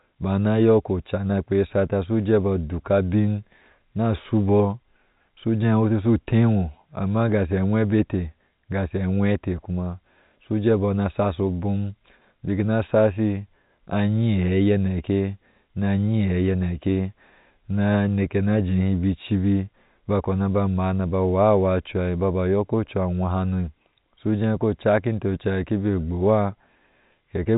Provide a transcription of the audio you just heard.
bana yɔɔk oca sha kpea eshata shuje a duka bmna subɔɔ suje wioti shu teewɔɔ, amma gashe awebetee gashe aweete kuma su jee bɔ na saso obom bik ana sasi ayi iaɛi na yin iaɛi keneke na aneke na jehebi icibi ba kpena ba maa na wa wa cuha yok coou awaa hano sule kocar inteh cuhu kebe kpowa keke